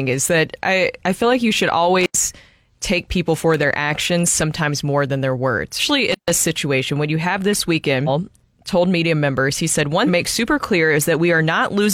is that I I feel like you should always take people for their actions sometimes more than their words, especially in this situation, when you have this weekend, Marmol told media members, he said, One make super clear is that we are not losing